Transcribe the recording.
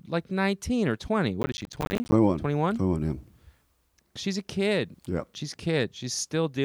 like 19 or 20. What is she? 20? 21. 21? 21, yeah. She's a kid. Yeah. She's kid. She's still